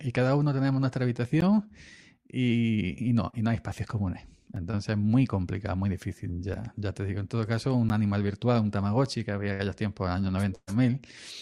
y cada uno tenemos nuestra habitación y, no, y no hay espacios comunes. Entonces es muy complicado, muy difícil. Ya, ya te digo, en todo caso, un animal virtual, un Tamagotchi que había aquellos tiempos, años 90, 2000.